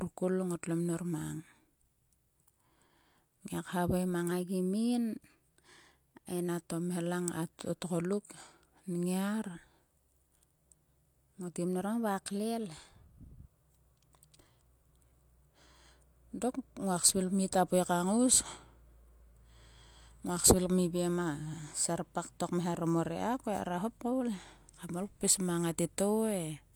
vurkul ngotlo mnor mang. Ngiak havei mang a gim min en a tomhelang o tgotluk. Ngiar ngotgi mnor mang va a klel he. Dok nguak svil kmit a pui ka ngous. Nguak svil kmiviem a serpak to kme harom o reha ko hera hop koul he. Kam ol pis mang e titou e